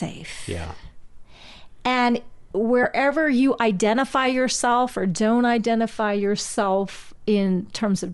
safe yeah and wherever you identify yourself or don't identify yourself in terms of